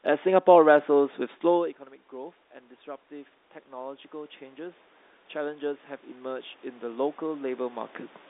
as Singapore wrestles with slow economic growth and disruptive technological changes challenges have emerged in the local labour market